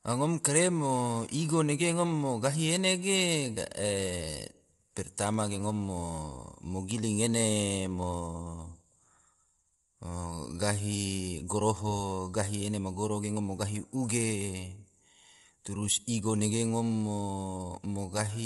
Ngom kare mo igo nege ngom mo gahi ene ge, pertama ge ngom mo giling ene, mo gahi goroho, gahi ma goro ge ngom gahi uge, trus igo ge ngom mo